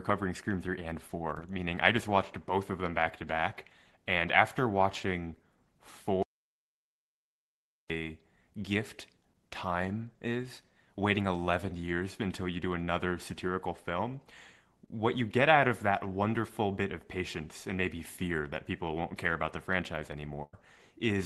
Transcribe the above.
covering Scream three and four, meaning I just watched both of them back to back, and after watching four a gift time is, waiting eleven years until you do another satirical film. What you get out of that wonderful bit of patience and maybe fear that people won't care about the franchise anymore is